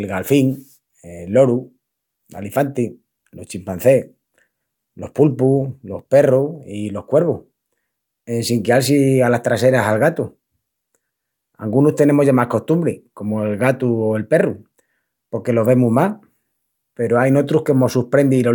galfín, el loru, l'alifanti, los chimpancès, los pulpus, los perrus i los cuervus, en sin queal-si alas traseras al gatu. Angunus tenemus ya más costumbri comu el gatu o el perru porque los vemus más peru ain otrus que mos susprendi lo